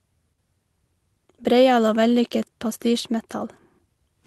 Breial og vellykket pastisjmetal.